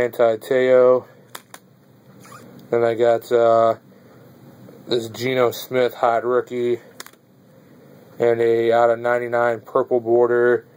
Manti Te'o. Then I got uh, this Geno Smith hot rookie and a out of 99 purple border